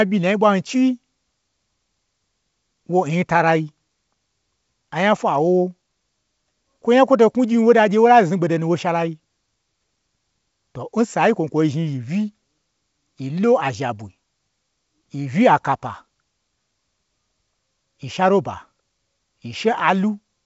ɓyi nayi n ɓwan chi wyi, loo n nyitalai, anyafwa wo wo, kwo nya n kwo to knwu gyi wo dala znugbodo nun woshaka, to n sai kwo ɓei kwo zhni yi yi uyi, yi lo azha bwu, yi uyi akapa ye sha roba, yi she alu